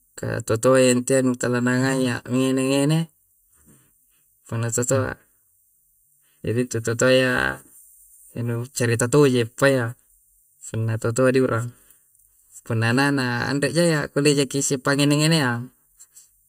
Ka tutoayya intia nu tala nangai a'ngene-ngene, punna tutoa. Jari intu tutoayya, nu ccarita tojeng pa yya punna tutoa diurang. Punna ana'-ana', anre'jayya, kulle jaki sipangnge-ngeneang,